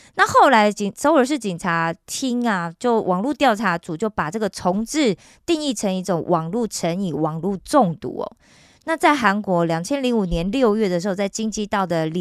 那后来警首尔市警察厅啊，就网络调查组就把这个“重置定义成一种网络成瘾、网络中毒哦。那在韩国两千零五年六月的时候，在京畿道的